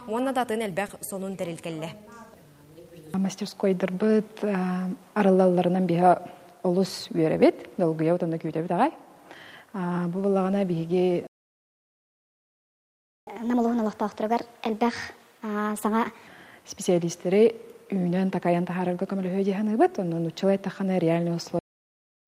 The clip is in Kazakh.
оны датын әлбәқ сонын тәрелкелі. Мастерской дырбыт э, аралаларынан біға олыс үйеребет, долгыя утанда көйтәбет ағай. Бұл э, болағана біге намылығын олықта оқтырығар әлбәқ э, саңа специалистері үйінен такаян тахарырга көмілі ғаны бұт, оның ұчылай тақаны реальные